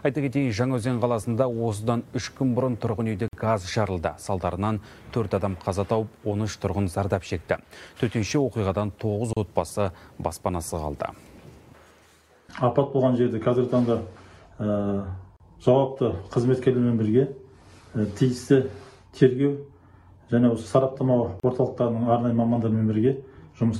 Айта кетейін Жаңаөзен қаласында осыдан 3 күн бұрын тұрғын үйде газ жарылды. Салдарынан 4 адам қаза тауып, 13 тұрғын зардап шекті. Төтенше оқиғадан 9 отбасы баспанасы қалды. Апат болған жерде қазіргі таңда э, жауапты қызметкерлермен бірге э, тиісті тергеу және осы сараптама орталықтарының арнайы мамандарымен бірге